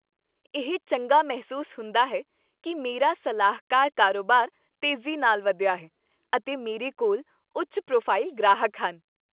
ਇਹ ਚੰਗਾ ਮਹਿਸੂਸ ਹੁੰਦਾ ਹੈ ਕੀ ਮੇਰਾ ਸਲਾਹਕਾਰ ਕਾਰੋਬਾਰ ਤੇਜ਼ੀ ਨਾਲ ਵਧਿਆ ਹੈ, ਅਤੇ ਮੇਰੇ ਕੋਲ ਉੱਚ ਪ੍ਰੋਫਾਈਲ ਗ੍ਰਾਹਕ ਹਨ